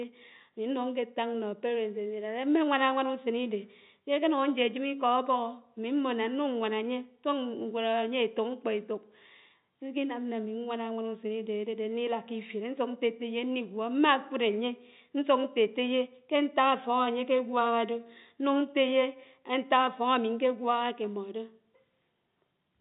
ámi ñùñ ké táñ ñnó parent ámí dát ámmé wáná ániwán ùsénídé, ákénùñ íkó ábóhó ámí mmò ná n̄nùñ ñwáná ányé ñnsùk ñgwéd ányé éfók mkpó éfók, sikínám ná ñwáná ánwán ùsènídé ádédé ñniláká ifiré, n’sùk ñtétéyé ñnigwó, mmákùd ányé ñsùk ñtétéyé ké ñták áfóñ ámí ñké gwáhá ákémó dò.